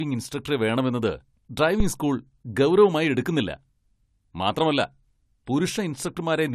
ഇൻസ്ട്രക്ടറെ വേണമെന്നത് driving school ഗൗരവമായി എടുക്കുന്നില്ല, മാത്രമല്ല പുരുഷ ഇൻസ്ട്രക്ടർമാരെ